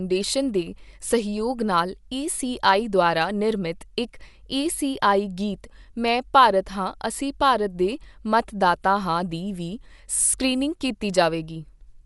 Foundation ਦੇ ਸਹਿਯੋਗ ਨਾਲ ਈਸੀਆਈ ਦੁਆਰਾ ਨਿਰਮਿਤ ਇੱਕ ਈਸੀਆਈ ਗੀਤ ਮੈਂ ਭਾਰਤ ਹਾਂ ਅਸੀਂ ਭਾਰਤ ਦੇ ਮਤਦਾਤਾ ਹਾਂ ਦੀ ਵੀ ਸਕ੍ਰੀਨਿੰਗ ਕੀਤੀ ਜਾਵੇਗੀ।